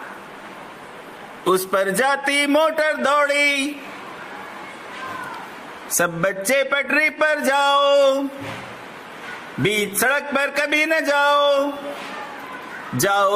उस पर जाती मोटर दौड़ी सब बच्चे पटरी पर जाओ बीच सड़क पर कभी न जाओ जाओगे